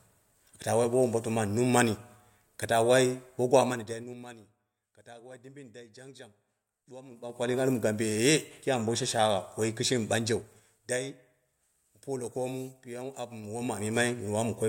aka wai bo wunbo tuma mani nummani aka ta wai ko gwa mami dai numani, aka ta wai dimbiyini jang jang, ɗuwa min ɓau kwaling armu gambee. kili amu bo shashagha woi, ki shimi ɓangjeu dai mu pule koomu a doni apumu wom amu yimai mɨ amu koi